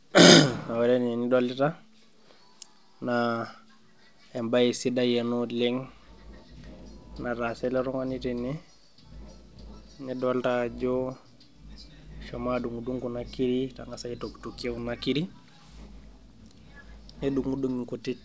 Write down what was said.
Ore enaa enidolita naa embaye sidai ena oleng' nataasa ele tung'ani tene nidol taa ajo eshomo adung'idung' kuna kirikik kengasa aitokitokie kuna kirik nedung'idung' inkutitik